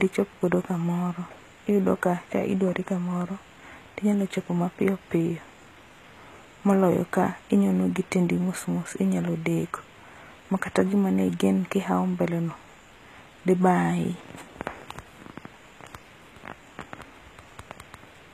madichop godo kamoro. Iyudo ka ka idwari kamoro, tinyalo chopo mapiyopiyo, moloyo ka inyono gi tiendi mosmos inyalo deko. Makata gima ne igen kihao mbele no dibae []pause]